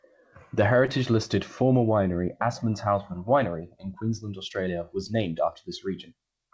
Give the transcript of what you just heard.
The heritage-listed former winery Assmanshausen Winery in Queensland, Australia, was named after this region.